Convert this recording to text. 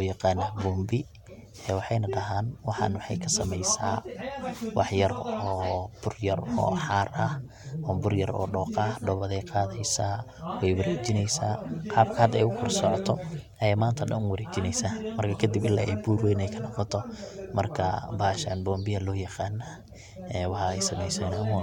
yaqanaa bombi, waxay na dhahan waxan waxay kasameeysa wax yar bur yar oo xaar ah ama bur yar oo dhooqa ah, dhoobaday qaadeysa way wareejineysa qabka hada ay ogu kor socoto ayay manta dhan u wareejineysa, marka kadib ila iyo bur weyn ay kanoqoto markaa bahashan bombi aya loo yaqanaa waxaa ay sameeysa na wa